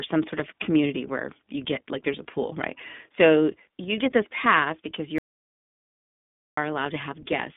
some sort of community where you get like there's a pool, right? So you get this pass because you're are allowed to have guests.